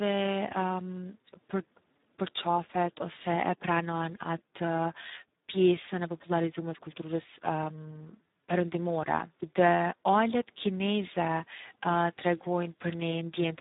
edhe përqafet ose e pranon atë pjesën e popullarizume t’kulturës perëndimore. Idealet kineze tregojnë për ni ndjenjë